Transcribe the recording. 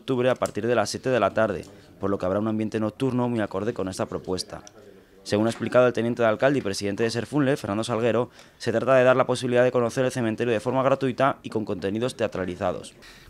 octubre a partir de las 7 de la tarde, por lo que habrá un ambiente nocturno muy acorde con esta propuesta. Según ha explicado el teniente de alcalde y presidente de Serfunle, Fernando Salguero, se trata de dar la posibilidad de conocer el cementerio de forma gratuita y con contenidos teatralizados.